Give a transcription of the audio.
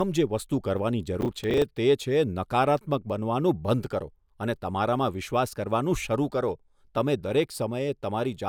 જે વસ્તુ કરવાની જરૂર છે તે છે નકારાત્મક બનવાનું બંધ કરો અને તમારામાં વિશ્વાસ કરવાનું શરૂ કરો. તમે દરેક સમયે તમારી